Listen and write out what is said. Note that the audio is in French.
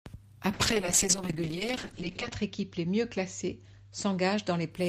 Après la saison régulière, les quatre équipes les mieux classées s'engagent dans les